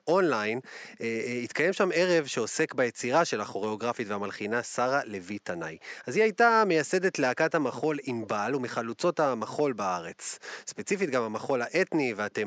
באונליין. אה, יתקיים שם ערב שעוסק ביצירה של הכוריאוגרפית והמלחינה שרה לוי תנאי. אז היא הייתה מייסדת להקת המחול ענבל ומחלוצות המחול בארץ. ספציפית גם המחול האתני